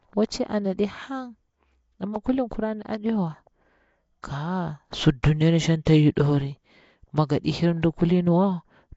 wacci ana ɗi hang amma kulin kurama aɗiwa ka'a sir duniya shang ta hidauri mi gaɗi hir mdi kulinwa